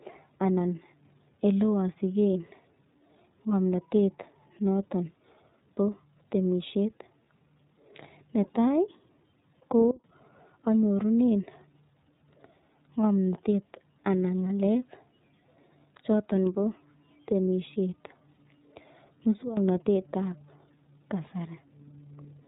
ananele osigen ng'omnatet noton bo temesiet. Netai ko anyorunen ng'omnatet anan ng'alek choton bo temisiet muswoknatet ab kasari.